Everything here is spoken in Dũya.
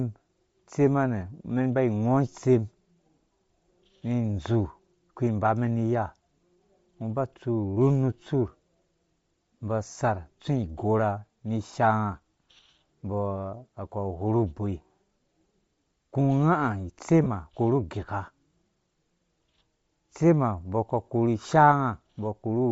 itsem nɛ umɛn iba ighomen umen inf zuu iku ibamɛn ni iya ungo uba utsu urhun nu ut sur umbɔ asar atsu igɔrha ni ishaanga umbɔ aku agworhu uboi aku unga itsema akoru ugika itsema umbɔ aku akore isha anga umbɔ akoru